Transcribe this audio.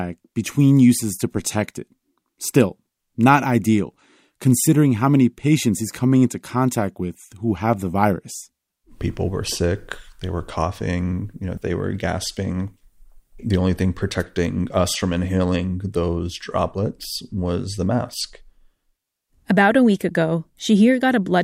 between uses to protect it. Still, not ideal, considering how many patients he's coming into contact with who have the virus. People were sick, they were coughing, you know, they were gasping. The only thing protecting us from inhaling those droplets was the mask. About a week ago, Shahir got a blood